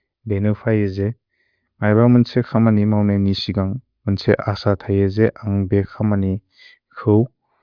बेने फये जे। मैब मुन्छे क्समनि मौनेनि क्सिगन्ग्। मुन्छे अस थये जे अन्ग् बे क्समनि कु